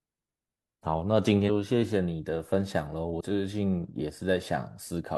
好，那今就谢谢你的分享喽。我最近也是在想思考